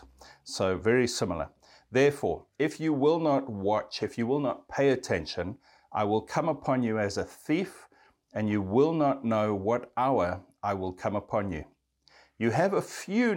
So, very similar. Therefore, if you will not watch, if you will not pay attention, I will come upon you as a thief, and you will not know what hour I will come upon you. You have a few